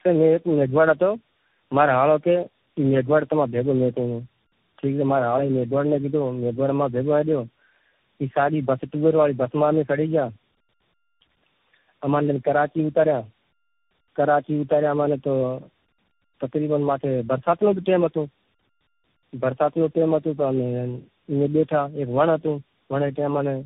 سیں ایئے نیں گڈ کڈھائو، گڈ کڈھائے پسے بھانڑ ہالو پانڑی بانڑی ڈیو، ایوا حساب سیں بصر تمارو ماناں کامیاب سے۔ تو بھاجی رو حساب کتاب ای سے، بیزی وات کہ ہوے کہ بھینڈی سے، بھینڈی رو مطلب ای سے کہ گینڈی واہوو تو جیکی آپیں واہواساں، سانوڑی بھینڈی ایک مثال سے کہ مانڑاں کہیں کہ اماں نیں